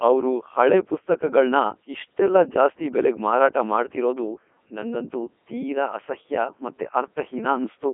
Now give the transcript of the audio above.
ಅವ್ರು ಹಳೆ ಪುಸ್ತಕಗಳ್ನ ಇಷ್ಟೆಲ್ಲ ಜಾಸ್ತಿ ಬೆಲೆಗ್ ಮಾರಾಟ ಮಾಡ್ತಿರೋದು ನಂಗಂತೂ ತೀರಾ ಅಸಹ್ಯ ಮತ್ತೆ ಅರ್ಥಹೀನ ಅನ್ಸ್ತು.